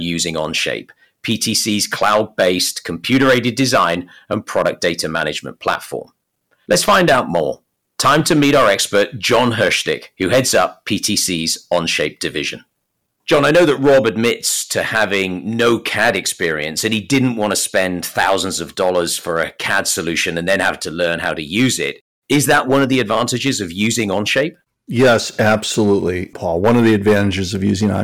using Onshape, PTC's cloud based computer aided design and product data management platform. Let's find out more. Time to meet our expert, Jon Hirschtick, who heads up PTC's Onshape division. Jon, I know that Rob admits to having no CAD experience and he didn't want to spend thousands of dollars for a CAD solution and then have to learn how to use it. Is that one of the advantages of using Onshape? Yes, absolutely, Paul. One of the advantages of using